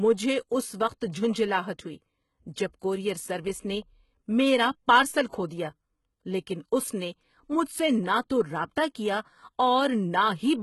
مجھے اس وقت جھنجھلاہٹ ہوئی جب کورئیر سروس نے میرا پارسل کھو دیا لیکن اس نے مجھ سے نہ تو رابطہ کیا اور نہ ہی